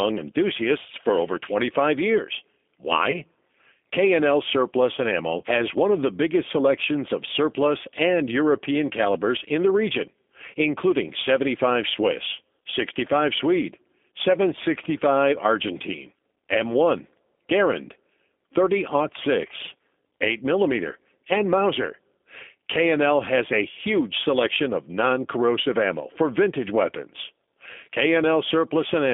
among enthusiasts for over 25 years. Why? K&L Surplus and Ammo has one of the biggest selections of surplus and European calibers in the region, including 75 Swiss, 65 Swede, 765 Argentine, M1, Garand, 30-06, 8mm, and Mauser – K&L has a huge selection of non-corrosive ammo for vintage weapons. K&L Surplus and